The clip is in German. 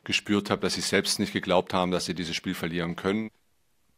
gespürt habe, dass sie selbst nicht geglaubt haben, dass sie dieses Spiel verlieren können.